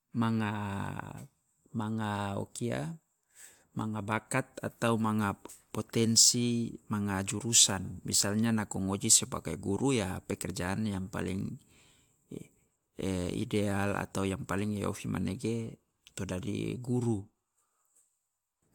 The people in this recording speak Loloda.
manga manga o kia manga bakat atau manga potensi manga jurusan, misalnya nako ngoji sebagai guru ya pekerjaan yang paling ideal atau yang paling i ofi manege to dadi guru.